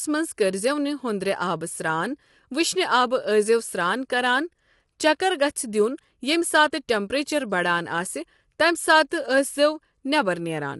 منٛز کٔرۍ زٮ۪و نہٕ ہُنٛدرِ آب سرٛان وٕشنہِ آب ٲسۍ زیو سرٛان کران چکر گژھِ دیُن ییٚمہِ ساتہٕ ٹٮ۪مپیچر بڑان آسہِ تمہِ ساتہٕ ٲسۍ زٮ۪و نٮ۪بر نیران۔